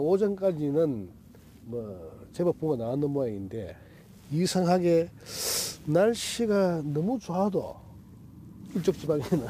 오전까지는 뭐 제법 붕어 나왔는 모양인데 이상하게 날씨가 너무 좋아도 일적 지방에는